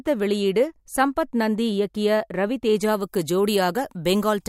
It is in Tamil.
வெளியீடு சம்பத் நந்தி இயக்கிய ரவி தேஜாவுக்கு ஜோடியாக பெங்கால்